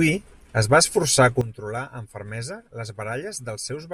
es va esforçar a controlar amb fermesa les baralles dels seus